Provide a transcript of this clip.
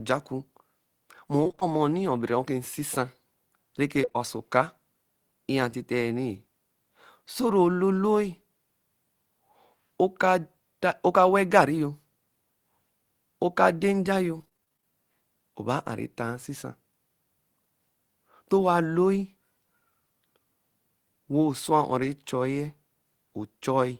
ojaku. Mɛ ɔ-moniɔ bor ɔ-ɔ ri nsisa rɛ kɛ a-oso ɔka i-ia ntitɛ-ri-ẹ. Sɛ rɔ loloi, ɔka wa garri yo, ɔka þɛ nja yo. nɔba a’ru etaa nsisa. Nto owa loi. wo sua o-o rɛ chɔi-yɛ. o-chɔi